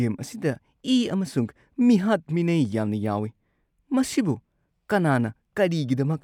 ꯑꯁꯤꯗ ꯏ ꯑꯃꯁꯨꯡ ꯃꯤꯍꯥꯠ-ꯃꯤꯅꯩ ꯌꯥꯝꯅ ꯌꯥꯎꯏ꯫ ꯃꯁꯤꯕꯨ ꯀꯅꯥꯅ ꯀꯔꯤꯒꯤꯗꯃꯛ